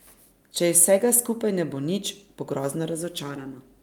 Če iz vsega skupaj ne bo nič, bo grozno razočarana.